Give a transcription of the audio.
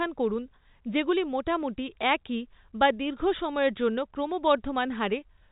করুন যেগুলি মোটামুটি একই বা দীর্ঘ সময়ের জন্য ক্রমবর্ধমান হারে